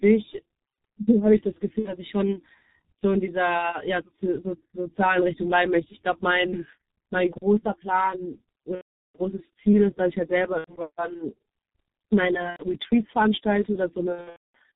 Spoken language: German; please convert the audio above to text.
sich habe ich das Gefühl, ich schon so in dieser ja, sozi so, sozialen Richtung bleiben möchte. Ich glaube, mein, mein großer Plan oder großes Ziel ist, dass ich halt selber irgendwann meine Retreats veranstalte oder so eine,